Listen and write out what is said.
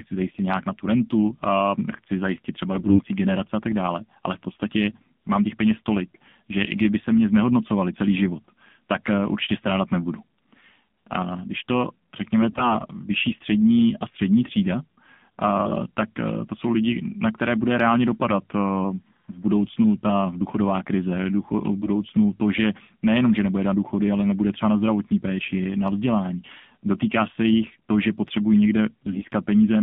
chci zajistit nějak na tu rentu, a chci zajistit třeba do budoucí generace a tak dále, ale v podstatě mám těch peněz tolik, že i kdyby se mě znehodnocovali celý život, tak eh, určitě strádat nebudu. A když to, řekněme, ta vyšší střední a střední třída, Eh, tak eh, to jsou lidi, na které bude reálně dopadat eh, v budoucnu ta důchodová krize, v budoucnu to, že nejenom, že nebude na důchody, ale nebude třeba na zdravotní péči, na vzdělání. Dotýká se jich to, že potřebují někde získat peníze